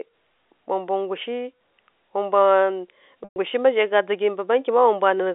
rǝ wa mbwa nggu shi, wa mbwa nngu shi má zhai gha dzaghyi mbǝ bankyi ma, wa mbwa nǝ